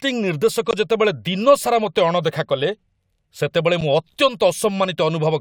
ନିର୍ଦ୍ଦେଶକ ଯେତେବେଳେ ଦିନସାରା ମୋତେ ଅଣଦେଖା କଲେ, ସେତେବେଳେ ମୁଁ ଅତ୍ୟନ୍ତ ଅସମ୍ମାନିତ ଅନୁଭବ